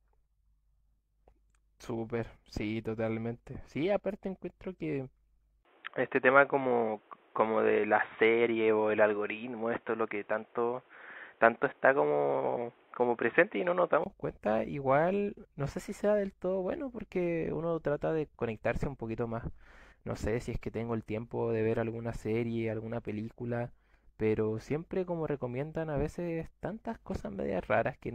Súper, sí, totalmente. Sí, aparte encuentro que este tema como, como de la serie o el algoritmo, esto es lo que tanto, tanto está como, como presente y no nos damos cuenta, igual no sé si sea del todo bueno porque uno trata de conectarse un poquito más No sé si es que tengo el tiempo de ver alguna serie, alguna película, pero siempre como recomiendan a veces tantas cosas medias raras que